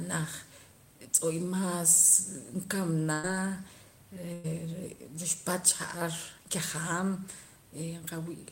janaj tz'oo' imaas nkamana re' ruxpach ja'ar kijaam eh nqawii'